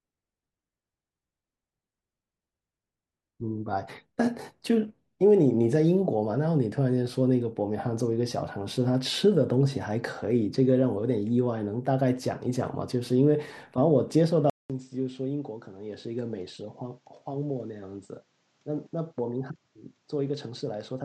明白，但就因为你你在英国嘛，然后你突然间说那个伯明翰作为一个小城市，它吃的东西还可以，这个让我有点意外，能大概讲一讲吗？就是因为反正我接受到的信息就是说英国可能也是一个美食荒荒漠那样子，那那伯明翰作为一个城市来说，它